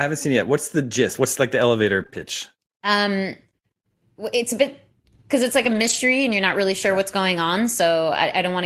haven't seen it yet. What's the gist? What's like the elevator pitch? Um, it's a bit because it's like a mystery and you're not really sure what's going on. So I, I don't want to